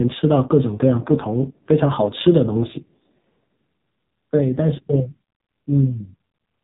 吃到各种各样不同非常好吃的东西。对，但是嗯。